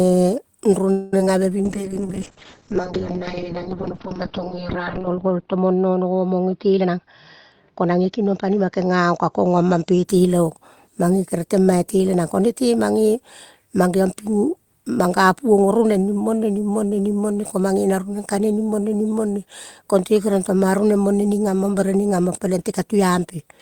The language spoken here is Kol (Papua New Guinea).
eh roneng bing be, bing be, mangeong na-e nange bone po-ma tong eh. Ral nol gol tomong nono go-mong i te lenang ko-nang-ge kinong panima genga ong ka kng ma pe itele ong mange kere tem ma itele nang, ko nete mange, mang geong ping mang gapuong o-roneng nng mone ning mone ning mone ko. Mange na roneng kane ning mone ning mone ko-nete kerong tong manga roneng ning am-mong bere ning am-mong peleng te ka tuam pe.